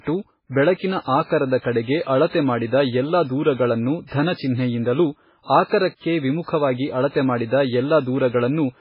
ಎಂಟು, ಬೆಳಕಿನ ಆಕರದ ಕಡೆಗೆ ಅಳತೆ ಮಾಡಿದ ಎಲ್ಲ ದೂರಗಳನ್ನು ಧನ ಚಿಹ್ನೆಯಿಂದಲೂ ಆಕರಕ್ಕೆ ವಿಮುಖವಾಗಿ ಅಳತೆ ಮಾಡಿದ ಎಲ್ಲ ದೂರಗಳನ್ನು